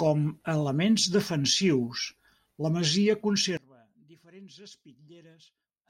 Com a elements defensius, la masia conserva diferents espitlleres